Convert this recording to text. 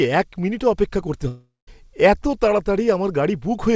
এক মিনিটও অপেক্ষা করতে এত তাড়াতাড়ি আমার গাড়ি বুক হয়ে